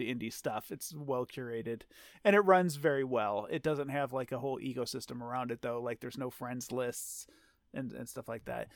indie stuff. It's well curated, and it runs very well. It doesn't have like a whole ecosystem around it though. Like there's no friends lists and and stuff like that.